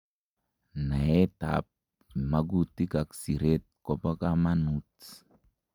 Naetab magutik ab siret ko bo kamanut